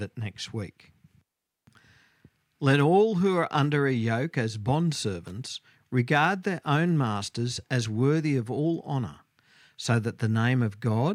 it next week. Let all who are under a yoke as bondservants regard their own masters as worthy of all honour, so that the name of God